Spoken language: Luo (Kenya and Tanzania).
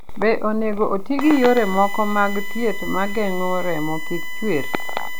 Be onego oti gi yore moko mag thieth ma geng'o remo kik chwer?